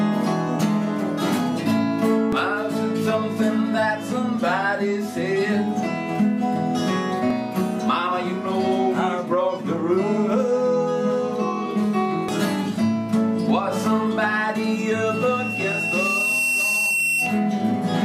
Was it something that somebody said Mama, you know I broke up against the law.